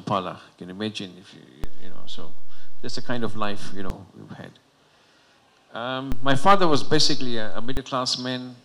Kampala. You can imagine if you, you know, so. That's the kind of life, you know, we've had. Um, my father was basically a, a middle class man.